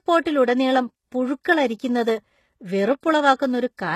പോട്ടിലുടനീളം പുഴുക്കൾ അരിക്കുന്നത് വെറുപ്പുളവാക്കുന്ന ഒരു